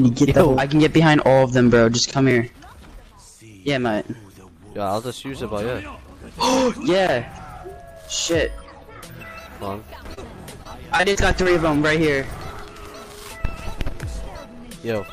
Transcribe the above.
you get Yo. the I can get behind all of them, bro. Just come here. Yeah, mate. Yeah, I'll just use it, but yeah. Oh, yeah! Shit. Come I just got three of them right here. Yo.